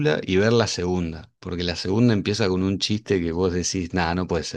y ver la segunda, porque la segunda empieza con un chiste que vos decís, nada, no puede